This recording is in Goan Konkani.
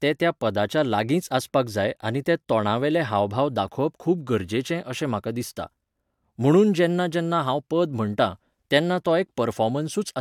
ते त्या पदाच्या लागींच आसपाक जाय आनी ते तोंडावेले हावभाव दाखोवप खूब गरजेचें अशें म्हाका दिसता. म्हणून जेन्ना जेन्ना हांव पद म्हणटां, तेन्ना तो एक परफोमन्सूच